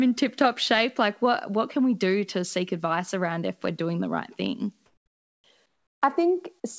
in tip top shape? Like, what, what can we do to seek advice around if we're doing the right thing? I think